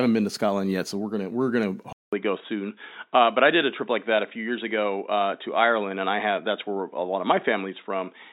haven't been to Scotland yet, so we're gonna we're gonna hopefully go soon. Uh, but I did a trip like that a few years ago uh, to Ireland, and I have that's where a lot of my family's from,